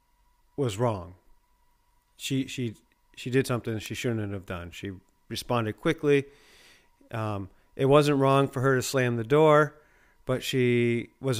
was wrong. She she she did something she shouldn't have done. She responded quickly. Um, it wasn't wrong for her to slam the door, but she was